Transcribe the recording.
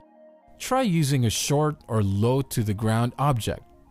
try using a short or low to the ground object.